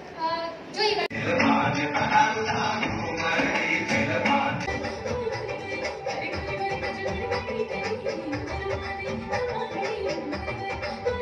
जो इवेंट